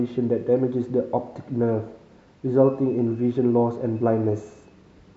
condition that damages the optic nerve resulting in vision loss and blindness